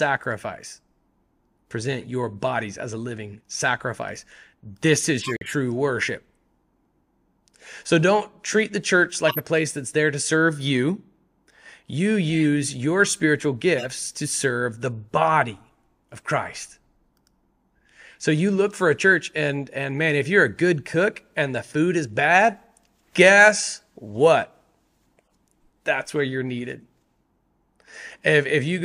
sacrifice. Present your bodies as a living sacrifice. This is true worship. So don't treat the church like a place that's there to serve you. You use your spiritual gifts to serve the body of Christ. So you look for a church and and man, if you're a good cook and the food is bad, guess what? that's where you're needed. If, if you